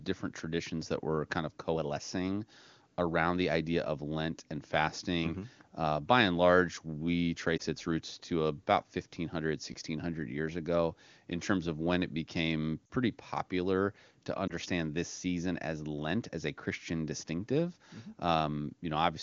different traditions that were kind of coalescing around the idea of Lent and fasting. Mm-hmm. Uh, by and large, we trace its roots to about 1500, 1600 years ago in terms of when it became pretty popular to understand this season as Lent as a Christian distinctive. Mm-hmm. Um, you know,